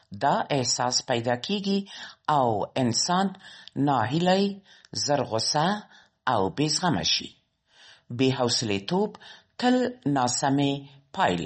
دا احساس پیدا کېږي او انسان ناهیلی، زر غوسه، او بې زغمه شي. بې حوصلې‌توب تل ناسمې پایلې